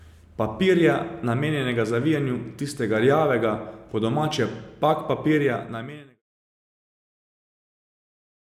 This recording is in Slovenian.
Papirja, namenjenega zavijanju, tistega rjavega, po domače pak papirja, namenjenega izključno in samo zavijanju, pač ni